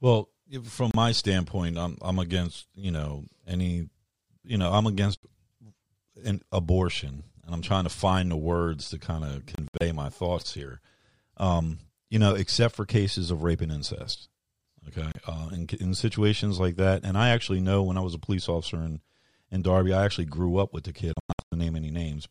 well, from my standpoint, I'm I'm against you know any you know I'm against an abortion, and I'm trying to find the words to kind of convey my thoughts here. Um, you know, except for cases of rape and incest. Okay, uh, in, in situations like that, and I actually know when I was a police officer in in Darby, I actually grew up with the kid. I'm not going to name any names,